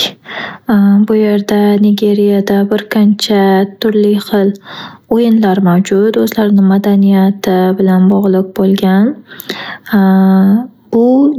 bu yerda nigeriyada bir qancha turli xil o’yinlar mavjud o'zlarini madaniyati bilan bog’liq bo’lgan. U